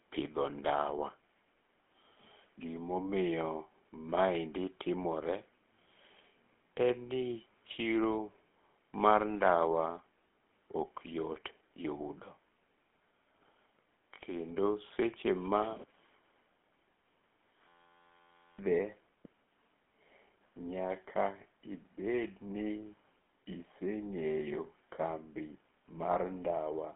opitho ndawa, gimomiyo maendi timore en ni chiro mar ndawa ok yot yudo kendo seche ma ipithe nyaka ibed ni iseinge'yo kambi mar ndawa